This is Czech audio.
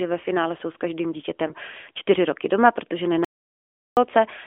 ve finále jsou s každým dítětem čtyři roky doma, protože nenajdou školce.